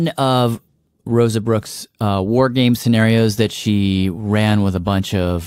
of Rosa Brooks' uh, war game scenarios that she ran with a bunch of